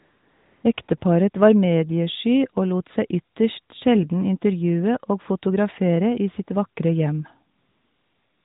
Ekteparet var mediesky og lot seg ytterst sjelden intervjue og fotografere i sitt vakre hjem.